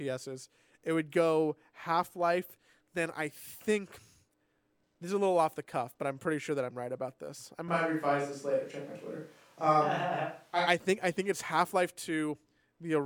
FPSs. It would go Half Life, then I think this is a little off the cuff, but I'm pretty sure that I'm right about this. I might revise this later. Check my Twitter. Um, I, I, think I think it's Half Life Two, the